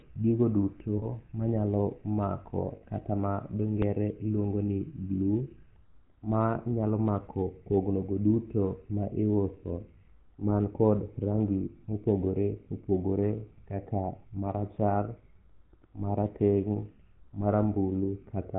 gigo duto manyalo mako kata ma dho ngere luongo ni glue manyalo mako kognogo duto ma iuso mankod rangi mopogore opogore kaka marachar, marateng', marambulu kata